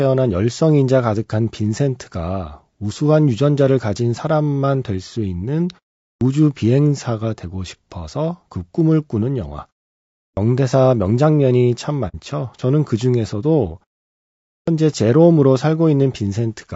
태어난 열성인자 가득한 빈센트가 우수한 유전자를 가진 사람만 될 수 있는 우주 비행사가 되고 싶어서 그 꿈을 꾸는 영화. 명대사, 명장면이 참 많죠. 저는 그 중에서도 현재 제롬으로 살고 있는 빈센트가